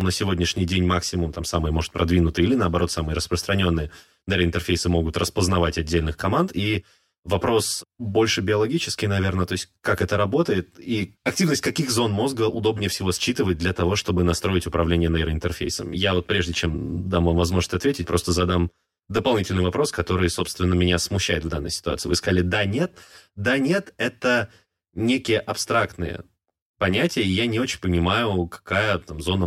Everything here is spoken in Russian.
на сегодняшний день максимум там самые, может, продвинутые или, наоборот, самые распространенные нейроинтерфейсы могут распознавать отдельных команд, и Вопрос больше биологический, наверное, то есть как это работает и активность каких зон мозга удобнее всего считывать для того, чтобы настроить управление нейроинтерфейсом. Я вот прежде чем дам вам возможность ответить, просто задам дополнительный вопрос, который, собственно, меня смущает в данной ситуации. Вы сказали «да, нет». «Да, нет» — это некие абстрактные понятия, и я не очень понимаю, какая там зона